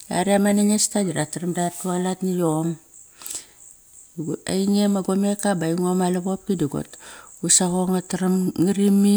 Yare ma nangista da rataram datualat na iom. Ainge ma gomeka ba aingo ma lavopki gusaqong nga taram ngari min